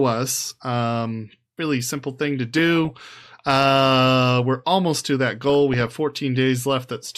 us. Um, really simple thing to do. Uh, we're almost to that goal. We have 14 days left. That's